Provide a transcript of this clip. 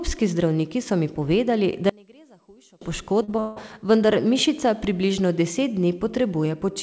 Klubski zdravniki so mi povedali, da ne gre za hujšo poškodbo, vendar mišica približno deset dni potrebuje